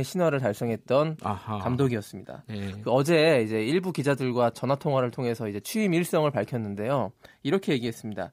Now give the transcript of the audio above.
신화를 달성했던 아하. 감독이었습니다. 네. 그 어제 이제 일부 기자들과 전화 통화를 통해서 이제 취임 일성을 밝혔는데요. 이렇게 얘기했습니다.